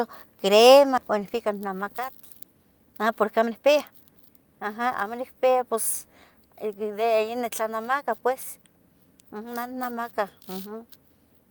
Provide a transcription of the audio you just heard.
crema ompa nivica nicnamacateu porque mo nicpia de allí nitlanamac, naj nitlanamaca.